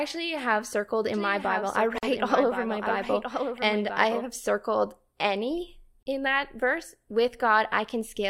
actually have circled in my Bible, I write all over my Bible, and I have circled any in that verse. With God, I can scale